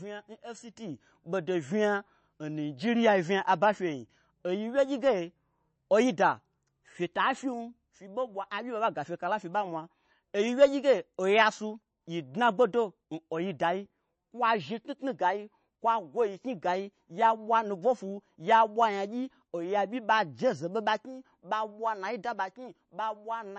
vnya n fct ɓodo vnya n nijeriyai vnya aba nfye nyi oyi wyegyi ge oida fyeta fyim fye ɓei ɓwa aɓyi n ɓaɓei gafye kala fye ɓei mwa oyi wyegyige oya su yi dna gbedo n oida yi wa zhni tnutnu gayi. wa gwo yiknyi gayi ya ɓwa nu ɓwofwu ya ɓwa nyagyi oyaɓyi ɓa jezeɓe ɓa knyi ɓa ɓwa naida n ɓa knyi ɓa ɓwa